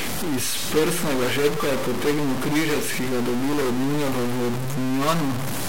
Iz prsnega žepka je potegnil križec, ki ga je dobil od nune v Vodnjanu.